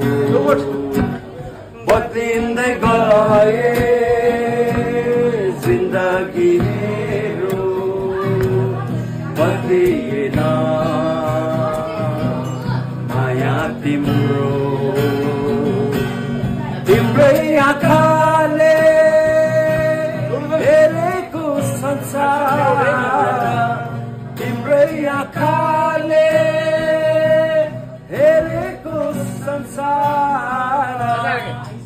तो बहुत जिंदगाए जिंदगी में रो तिम्रो तिम्रै आँखाले हेरेको संसार तिम्रै आँखाले हेरेको संसार